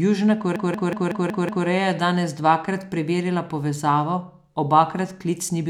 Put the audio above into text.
Južna Koreja je danes dvakrat preverila povezavo, obakrat klic ni